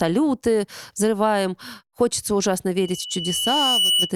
салюты взрываем. Хочется ужасно верить в чудеса, вот в это